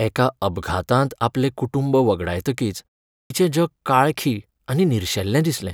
एका अपघातांत आपलें कुटुंब वगडायतकीच तिचें जग काळखी आनी निरशेल्लें दिसलें.